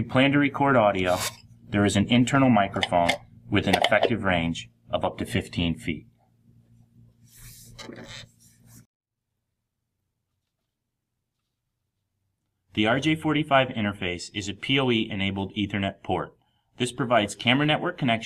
plan to record audio, there is an internal microphone with an effective range of up to 15 feet. The RJ45 interface is a PoE-enabled Ethernet port. This provides camera network